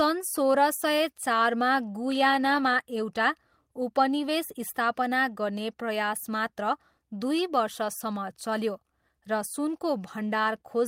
सन् सोह्र सय चारमा गुयानामा एउटा उपनिवेश स्थापना गर्ने प्रयास मात्र दुई वर्षसम्म चल्यो र सुनको भण्डार